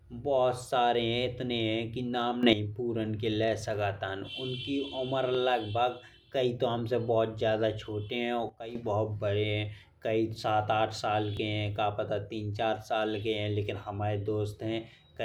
बहुत सारे हैं इतने की नाम नहीं पुरान के ले सकत आये। उनकी उमर लगभग कई तो हमसे बहुत ज्यादा छोटे हैं और कई बहुत बड़े हैं। कई साथ आठ साल के हैं का पता तीन चार साल के हैं। लेकिन हमाये दोस्त हैं